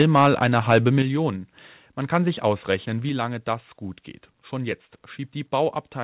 mal eine halbe Million. Man kann sich ausrechnen, wie lange das gut geht. Schon jetzt schiebt die Bauabteilung